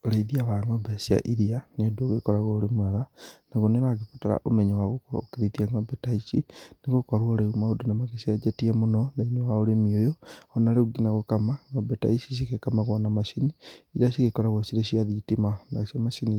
Ũrĩithia wa ng'ombe cia iria, nĩ ũndũ ũgĩkoragwo ũrĩ mwega, nagwo nĩ ũragĩbatara ũmenyo wa gũkorwo ũkĩrĩithia ng'ombe ta ici, nĩ gũkorwo rĩu maũndũ nĩ magĩcenjetie mũno thĩiniĩ wa ũrĩmi-nĩ ũyũ, ona rĩu nginya gũkama ng'ombe ta ici, cĩgĩkamagwo na macini irĩa cigĩkoragwo cĩrĩ cia thitima, na cio macini